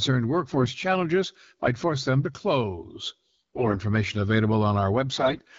concerned workforce challenges might force them to close. More information available on our website,